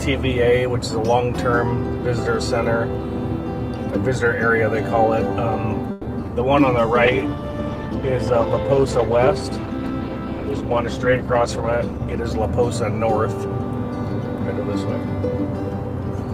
LTVA, which is a long-term visitor center, a visitor area they call it. Um, the one on the right is uh, La Posa West, there's one straight across from it. It is La Posa North. go this way.